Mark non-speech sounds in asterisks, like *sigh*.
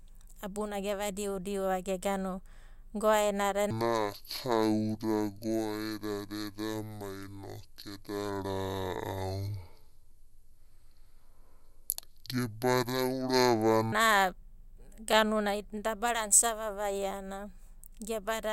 Abuna geva diudiuava *hesitation* goaenada ena kauda goaedada eda mai inoku eda ra'au. Gebada aurava a'ana a'a *hesitation* dabarana isa vavaia a'ana gebada